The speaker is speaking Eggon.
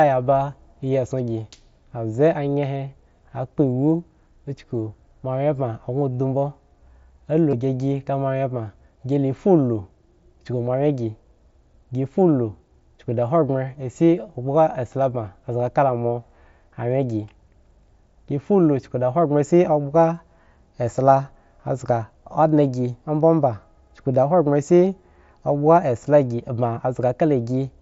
ya ba abze ayen he lulu kuk ma anwyen bag ghon do bmo alo bi gi te manwyen bag ghon do bmo alo gi gi ta maanwyen bag gi foola kuk maanwyen bi gi fodo kuk ahangbre she ebaga sla ba zu ka lo mo anuye agi gi foda kuk ohangbre sla zga anden agi omba ba kuk da danghren sla zga a ebu